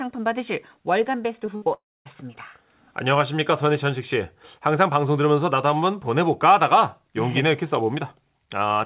상품 받으실 월간 베스트 후보 되셨습니다. 안녕하십니까 선희천식 씨. 항상 방송 들으면서 나도 한번 보내볼까 하다가 용기내 이렇게 써봅니다. 아